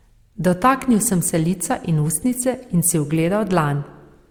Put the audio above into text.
Dotaknil sem se lica in ustnice in si ogledal dlan.